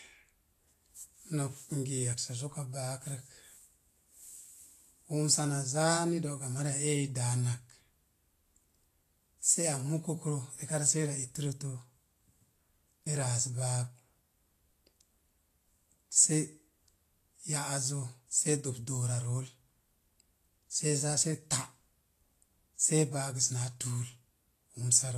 nok n gee yaksa zoka baak rək. Wumsa na zaa ni do̱'ga mariya eei i dáanak, sé a mukokrə rekarə se'a ittərəttə, e raas baak. Se'ya'azə see dəp do̱o̱ra rool, see zaa see ta', see baagəs naa tuul wumsarə.